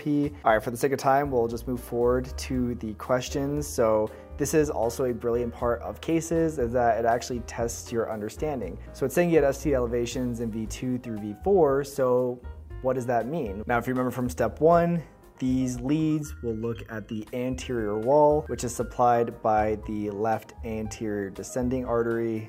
therapy. All right, for the sake of time, we'll just move forward to the questions. So this is also a brilliant part of cases is that it actually tests your understanding. So it's saying you had ST elevations in V2 through V4, so what does that mean? Now, if you remember from step one, these leads will look at the anterior wall, which is supplied by the left anterior descending artery